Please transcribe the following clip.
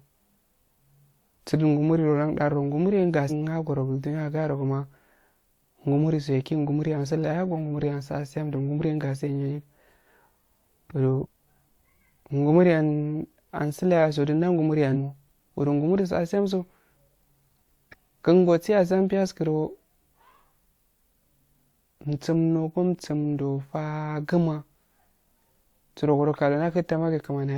ngumuri gasi. ha googu dunya gaherogoma ngumurise kin ngumurisun ayagowa ngumarisu asiyam dongu gweregasi eh ngumuri en ansu layaso dunan ngumurian dumo udu ngumurisu asiyam so kungosi asiyam piyaskuro umsum do go sumdo faaguma surogodo kaldo